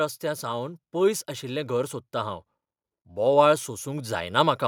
रस्त्यांसावन पयस आशिल्लें घर सोदतां हांव. बोवाळ सोसूंक जायना म्हाका